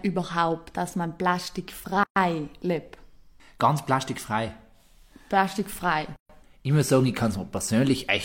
überhaupt, dass man plastikfrei lebt? Ganz plastikfrei. Plastikfrei. Ich muss sagen, ich kann es mir persönlich echt